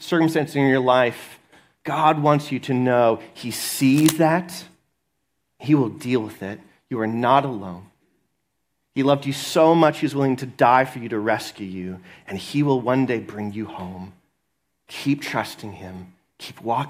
circumstance in your life, God wants you to know He sees that. He will deal with it. You are not alone. He loved you so much, He was willing to die for you, to rescue you, and He will one day bring you home. Keep trusting Him, keep walking